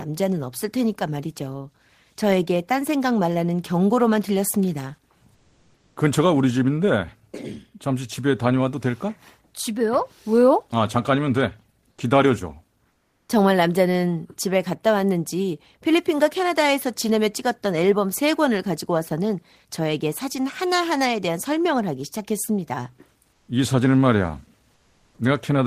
남자는 없을 테니까 말이죠. 저에게 딴 생각 말라는 경고로만 들렸습니다. 근처가 우리 집인데 잠시 집에 다녀와도 될까? 집에요? 왜요? 아 잠깐이면 돼. 기다려줘. 정말 남자는 집에 갔다 왔는지 필리핀과 캐나다에서 지내며 찍었던 앨범 세 권을 가지고 와서는 저에게 사진 하나하나에 대한 설명을 하기 시작했습니다. 이 사진은 말이야. 내가 캐나다에서